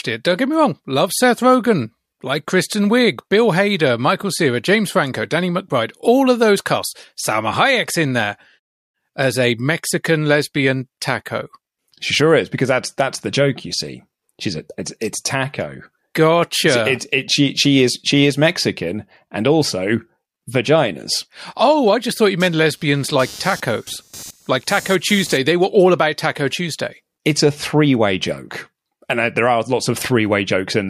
it. Don't get me wrong. Love Seth Rogen. Like Kristen Wiig, Bill Hader, Michael Cera, James Franco, Danny McBride, all of those casts. Salma Hayek's in there as a Mexican lesbian taco. She sure is because that's that's the joke. You see, she's a it's, it's taco. Gotcha. It's, it, it, she she is she is Mexican and also vaginas. Oh, I just thought you meant lesbians like tacos, like Taco Tuesday. They were all about Taco Tuesday. It's a three way joke, and uh, there are lots of three way jokes in